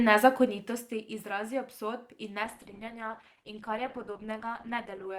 nezakonitosti, izrazi obsodb in nestrinjanja in kar je podobnega ne delujejo.